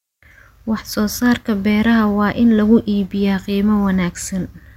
Wax soo saarka beeraha waa in lagu iibiyaa qiimo wanaagsan.